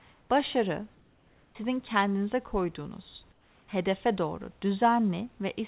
Başarı sizin kendinize koyduğunuz hedefe doğru düzenli ve